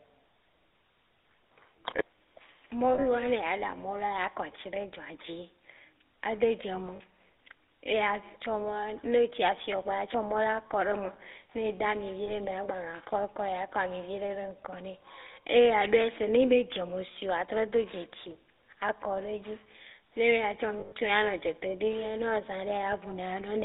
Mɔlua n eya ɖa mɔlua a kɔ tsi ɖe d dzo dzi a de dze me eya tsɔ mɔa- ne etsi ya fiɔ kpɔa a tsɔ mɔlua kɔɖe me. Ne edo ami viɖe mea egba nɔna kɔlkɔe ya kɔ ami viɖe ɖe me kɔ nɛ e ya ɖɔe se ne enyi be dze me ayi yeoa ya trɔ do dze dzi a kɔɖe edzi. Ne be ya tsɔ na nu tsɔe ya nɔ dze dɔ ɖi ne ewɔ zã ɖe ya ɖu ɖe ya ɖɔe